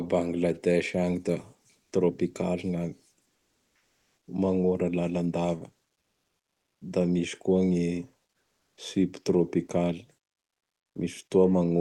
Bangladesh agny da trôpikaly gn'agny. Magnora lalandava; da misy koa gny subtrôpikaly, misy fotoa magnora;